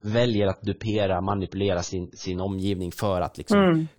väljer att dupera, manipulera sin, sin omgivning för att liksom mm.